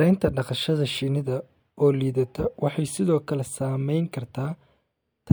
Maareynta dhaqashada shinnida oo liidata waxay sidoo kale saameyn kartaa